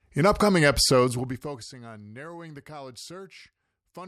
In upcoming episodes, we'll be focusing on narrowing the college search, funding